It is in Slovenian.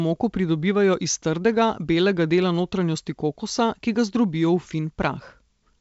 moko pridobivajo iz trdega, belega dela notranjosti kokosa, ki ga zdrobijo v fin prah.